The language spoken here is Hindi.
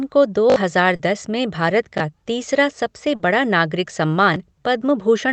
को दो हजार दस में भारत का तीसरा सबसे बड़ा नागरिक सम्मान पद्म भूषण